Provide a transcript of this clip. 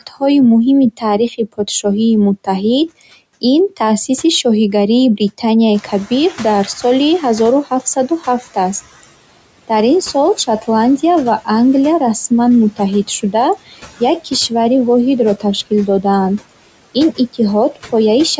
фактҳои муҳими таърихи Подшоҳии Муттаҳид ин таъсиси Шоҳигарии Британияи Кабир дар соли ҳазору ҳафтсаду ҳафт аст. Дар ин сол Шотландия ва Англия расман муттаҳид шуда, як кишвари воҳидро ташкил доданд. Ин иттиҳод пояи